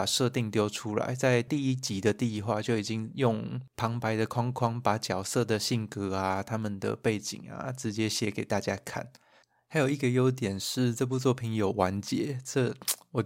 设定丢出来，在第一集的第一话就已经用旁白的框框把角色的性格啊、他们的背景啊直接写给大家看。还有一个优点是这部作品有完结，这我